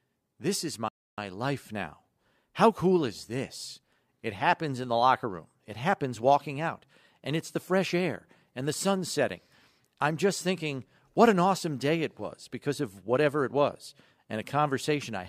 This is my life now. How cool is this? It happens in the locker room, it happens walking out, and it's the fresh air and the sun setting I'm just thinking, what an awesome day it was because of whatever it was, and a conversation I